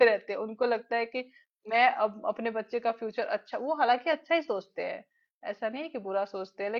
रहते हैं उनको लगता है कि मैं अब अपने बच्चे का फ्यूचर अच्छा वो हालांकि अच्छा ही सोचते हैं ऐसा नहीं है कि बुरा सोचते हैं